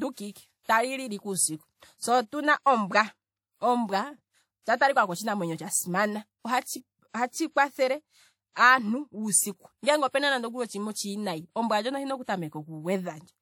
ike, tali lili ike uusiku, se otuna ombwa, ombwa otsha talikako otshinamwenyo tsha simana, ohatshi kwathele aantu uusiku, ngeenge opuna nande otshiima otshi winayi, ombwa ndjono ohina oku tameka okugwedha ndjo,